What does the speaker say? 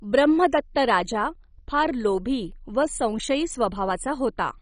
ब्रह्मदत्त राजा फार लोभी व संशयी स्वभावाचा होता.